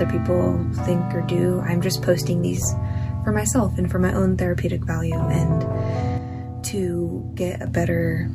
people think or do. I'm just posting these for myself and for my own therapeutic value and to get a better